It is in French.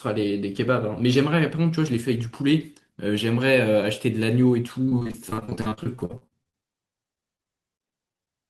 fera les, des kebabs. hein. Mais j'aimerais, par contre, tu vois, je l'ai fait avec du poulet. euh, j'aimerais euh, acheter de l'agneau et tout, et faire tenter un truc, quoi.